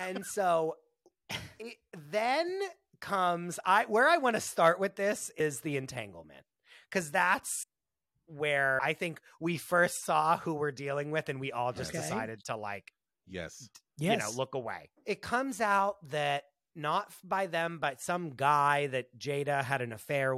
And so it, then comes I where I want to start with this is the entanglement because that's where I think we first saw who we're dealing with and we all just okay. decided to like yes you yes. know look away. It comes out that not by them but some guy that Jada had an affair